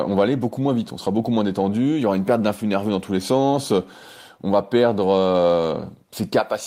on va aller beaucoup moins vite, on sera beaucoup moins détendu, il y aura une perte d'influx nerveux dans tous les sens, on va perdre ses capacités,